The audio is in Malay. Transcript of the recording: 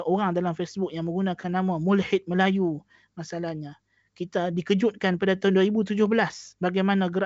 orang dalam Facebook yang menggunakan nama Mulhid Melayu masalahnya kita dikejutkan pada tahun 2017 bagaimana